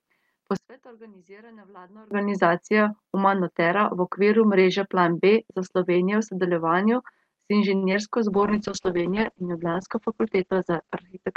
Posvet organizira nevladna organizacija Umanotera v okviru mreže Plan B za Slovenijo v sodelovanju z Inženirsko zbornico Slovenije in ljubljansko fakulteto za arhitekturo.